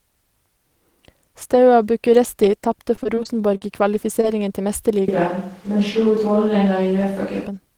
Steaua Bucuresti tapte for Rosenborg i kvalifiseringen til mesterligaen, men slo ut Vålerenga i UEFA-cupen.